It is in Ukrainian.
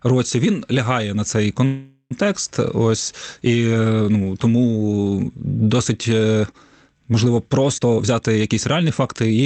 році він лягає на цей контекст. Ось і е, ну тому досить. Е, можливо, просто взяти якісь реальні факти і